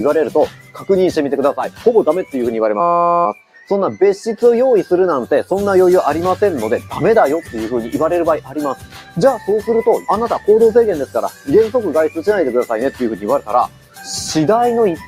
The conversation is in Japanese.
われると確認してみてくださいほぼダメっていう風に言われますそんな別室を用意するなんてそんな余裕ありませんのでダメだよっていう風に言われる場合ありますじゃあそうするとあなた行動制限ですから原則外出しないでくださいねっていうふうに言われたら次第の一